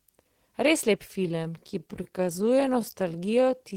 Res lep film, ki prikazuje nostalgijo tistega